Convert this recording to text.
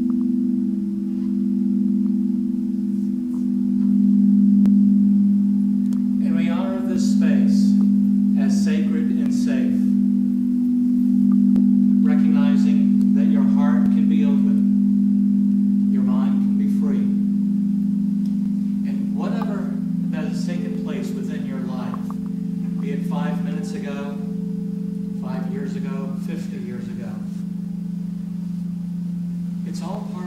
sacred and safe. Recognizing that your heart can be open, your mind can be free. And whatever that has taken place within your life, be it five minutes ago, five years ago, 50 years ago, it's all part